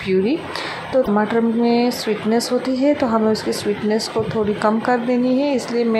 puree तो टमाटर में स्वीटनेस होती है तो हमें उसकी स्वीटनेस को थोड़ी कम कर देनी है इसलिए